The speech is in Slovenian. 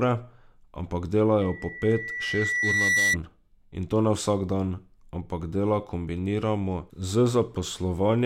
ampak delajo po pet, šest ur na dan, in to ne vsak dan, ampak dela kombiniramo z zaposlovanjem